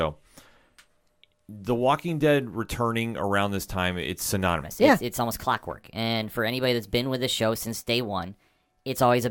show the Walking Dead returning around this time, it's synonymous. Yeah. It's, it's almost clockwork. And for anybody that's been with this show since day one, it's always a